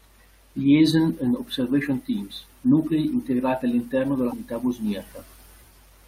Liaison and Observation Teams, nuclei integrati all'interno delle comunità bosniaca.